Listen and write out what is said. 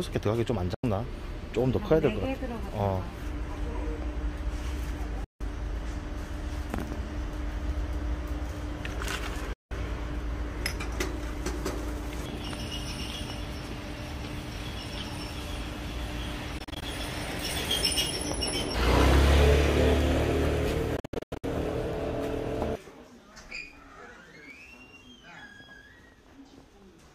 여섯 개 들어가기 좀 안 작나? 조금 더 커야 될것 아, 네 같아 어.